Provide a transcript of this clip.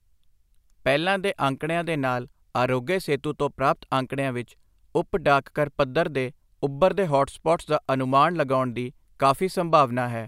ਪਹਿਲਾਂ ਦੇ ਅੰਕੜਿਆਂ ਦੇ ਨਾਲ ਆਰੋਗਯ ਸੇਤੂ ਤੋਂ ਪ੍ਰਾਪਤ ਅੰਕੜਿਆਂ ਵਿੱਚ ਉਪ ਡਾਕਘਰ ਪੱਧਰ ਤੇ ਉੱਭਰਦੇ ਹੌਟਸਪੌਟਸ ਦਾ ਅਨੁਮਾਨ ਲਗਾਉਣ ਦੀ ਕਾਫ਼ੀ ਸੰਭਾਵਨਾ ਹੈ।